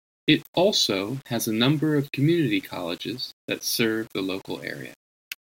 It also has a number of community colleges that serve the local area.